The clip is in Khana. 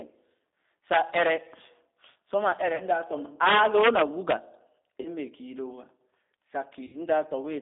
sor maa ɛrɛ m da tɔ̃ m āā loo na wuga m bɛɛ ku lua sa kii m da tɔ̃ wɛɛ